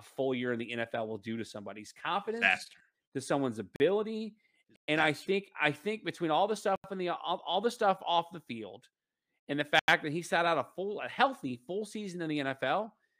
full year in the NFL will do to somebody's confidence, Disaster. to someone's ability. Disaster. And I think I think between all the stuff and the all, all, the stuff off the field, and the fact that he sat out a full, a healthy full season in the NFL,